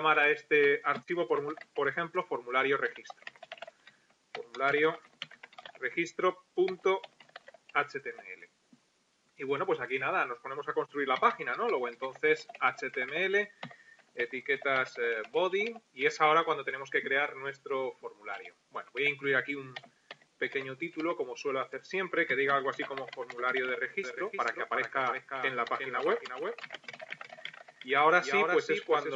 llamar a este archivo, por, por ejemplo, formulario registro. Formulario registro.html. Y bueno, pues aquí nada, nos ponemos a construir la página, ¿no? Luego entonces HTML etiquetas eh, body y es ahora cuando tenemos que crear nuestro formulario. Bueno, voy a incluir aquí un pequeño título, como suelo hacer siempre, que diga algo así como formulario de registro para que aparezca en la página web. Y ahora sí, pues es cuando